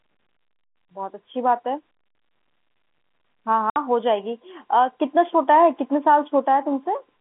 बहुत अच्छी बात है हाँ हाँ हो जाएगी अ, कितना छोटा है कितने साल छोटा है तुमसे